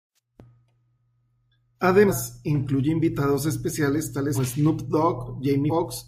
Además, incluye invitados especiales tales Snoop Dogg, Jamie Foxx